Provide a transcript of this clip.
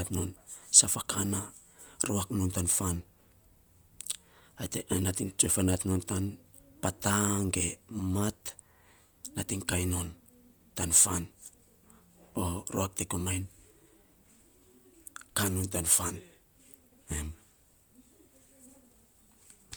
non, saf a ka na ruak non tan fan, ai nating tsue fa nat non tan patang ge mat nating kainon tan fan o ruat te komainy kaa non tan fan.